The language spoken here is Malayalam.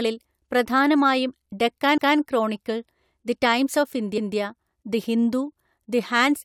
പ്രധാനമായും Deccan Chronicle, the Times of India, the Hindu, the Hans